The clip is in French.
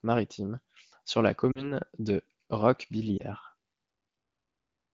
Alpes-Maritimes, sur la commune de Roquebillière.